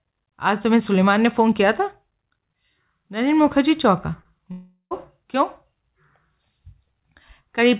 आज तुम्हें सुलेमान ने फ़ोन किया था नरेंद्र मुखर्जी चौका क्यों करीब